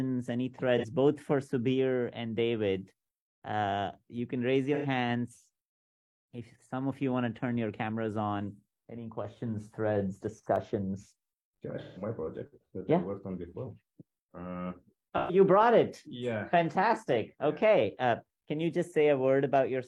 any threads, both for Subir and David, uh, you can raise your hands. If some of you want to turn your cameras on, any questions, threads, discussions? Can I my project that yeah. I worked on before? Uh, brought it. Yeah. Fantastic. Okay. Uh, can you just say a word about